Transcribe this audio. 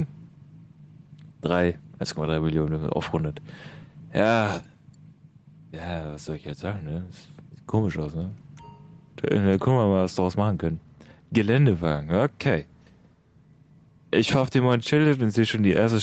3 1,3 Millionen aufrundet. Ja. Ja, was soll ich jetzt sagen, ne? Sieht komisch aus, ne? Äh, Gucken wir mal, was wir daraus machen können. Geländewagen, okay. Ich fahr auf dem neuen Schild und sehe schon die erste